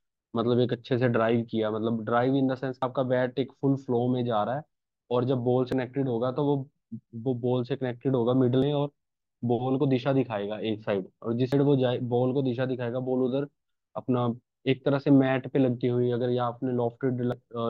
मतलब एक अच्छे से ड्राइव किया मतलब ड्राइव इन द सेंस कि आपका बैट एक फुल फ्लो में जा रहा है और जब बॉल से कनेक्टेड होगा तो वो वो बॉल से कनेक्टेड होगा मिडल में और बॉल को दिशा दिखाएगा एक साइड और जिस साइड वो जाए बॉल को दिशा दिखाएगा बॉल उधर अपना एक तरह से मैट पे लगती हुई अगर या आपने लॉफ्टेड